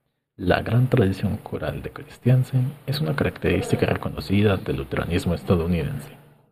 La gran tradición coral de Christiansen es una característica reconocida del luteranismo estadounidense.